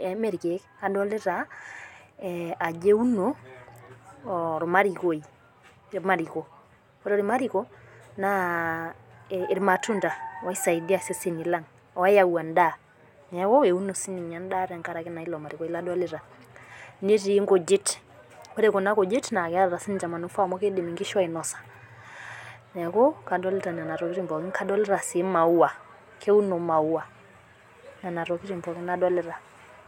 Mee irkeek adolita ajo euno ormalrikoi, irmariko. Ore iramariko naa irmatunda oisaidia iseseni lang'. Oyau edaa neeku euno sii ninye edaa tenkaraki ilo marikoi ladolita neeti inkujit. Ore kuna kujit naa keeta sii ninche manufaa amu keidim inkishu ainosa neeku kadolita nena tokitin pookin kadolita sii maua keuno ii maua. Nena tokitin pookin adolita.